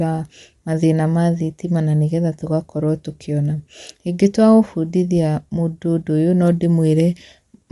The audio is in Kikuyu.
mathĩna ma thitima na nĩgetha tũgakorwo tũkĩona. Ingĩtua gũbundithia mũndũ ũndũ ũyũ, no ndĩmwĩre